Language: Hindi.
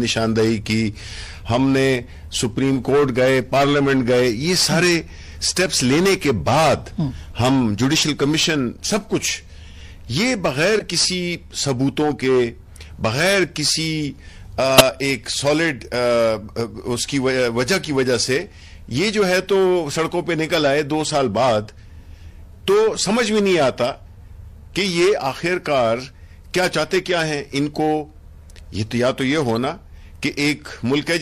निशानदेही की हमने सुप्रीम कोर्ट गए पार्लियामेंट गए ये सारे स्टेप्स लेने के बाद हम्म। हम जुडिशल कमीशन सब कुछ ये बगैर किसी सबूतों के बगैर किसी आ, एक सॉलिड उसकी वजह की वजह से ये जो है तो सड़कों पे निकल आए दो साल बाद तो समझ में नहीं आता कि ये आखिरकार क्या चाहते क्या हैं इनको ये तो या तो ये होना कि एक मुल्क है